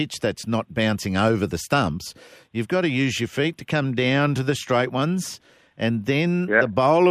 pitch that's not bouncing over the stumps. You've got to use your feet to come down to the straight ones, and then the bowler